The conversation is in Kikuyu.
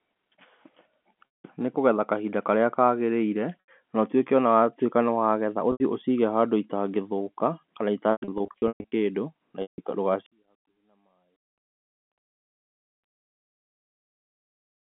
Nikũgetha kahinda karia kagĩirĩire, na ũtuĩke ona watuĩka nĩ wagetha ũthiĩ ũciĩge handũ itangĩthũka kana itangĩthũkio nĩ kĩndũ na ndũgaciige hakuhĩ na maĩ.